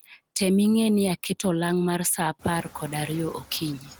Tem ing'e ni aketo olang' mar saa apar kod ariyo okinyi